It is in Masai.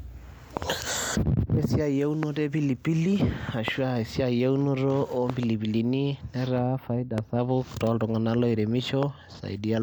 Esiai eunoto e pilipili ashu aa esiai eunoto oo mpilipilini netaa faida sapuk tooltung'anak loiremisho isaidia